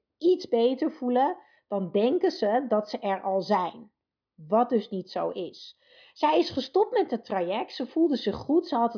iets beter voelen dan denken ze dat ze er al zijn. Wat dus niet zo is. Zij is gestopt met het traject. Ze voelde zich goed. Ze had